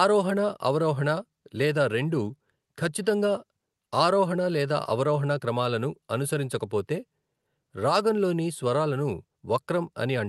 ఆరోహణ, అవరోహణ లేదా రెండూ, ఖచ్చితంగా ఆరోహణ లేదా అవరోహణ క్రమాలను అనుసరించకపోతే, రాగంలోని స్వరాలను వక్రం అని